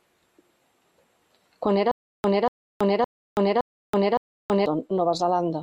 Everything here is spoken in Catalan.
Quan era Hamilton, Nova Zelanda.